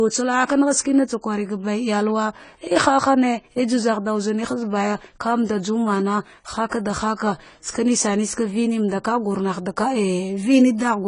juwatsa la'ab dagina tsa kwar ga baya iyalwa ehahane zaghadalwud zare hahz haz baya kambuwmana haka da haka nesamu ske vinemanda, kagur hatsa ka eh vineda